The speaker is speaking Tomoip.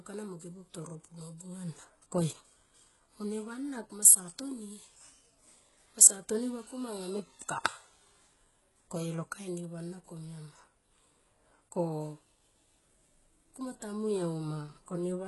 pukana mo kebuop to ro nobung ana koyu ko neva ana kumasa toni kumasa toni va kuma anga mepka koyu alo ne kain neva ana komia anama. Ko kumatamui auma ko neva